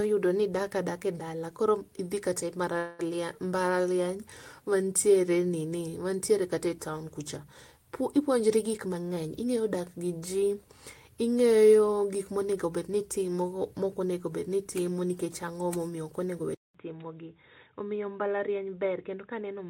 oyudo ni idak adaka e dala, koro idhi kata e mbalariany mantiere e nini mantiere kata e town kucha, ipuonjri gik mang'eny. Ing'eyo dak gi ji, ing'eyo gik monego bed ni itimo, mok onego bed ni itimo, nikech ang'o momiyo ok onego bed ni itimo gi. Omiyo mbalariany ber. Kendo kaneno mbalariany